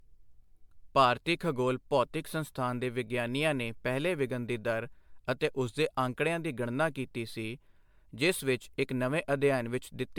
ਭਾਰਤੀ ਖਗੋਲ ਭੌਤਿਕੀ ਸੰਸਥਾਨ ਦੇ ਵਿਗਿਆਨੀਆਂ ਨੇ ਪਹਿਲੇ ਵਿਘਨ ਦੀ ਦਰ ਅਤੇ ਉਸਦੇ ਅੰਕੜਿਆਂ ਦੀ ਗਣਨਾ ਕੀਤੀ ਸੀ, ਜਿਸ ਵਿੱਚ ਇੱਕ ਨਵੇਂ ਅਧਿਐਨ ਵਿੱਚ ਦਿੱਤੀ